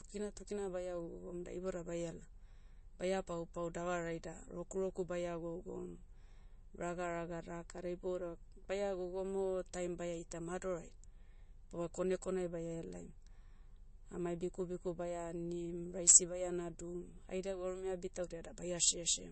kina tu kina baia gogom da ibodai baila, baia paupau davarai da rokuroku baia gogom, ragaraga daka da iboda, baia gogom o, taim baia itam hadorai, boa kone koneai baia helaim. Amai biku biku baia anim, raisi baia nadum, haidia gwarume abi taudia da baia share shem.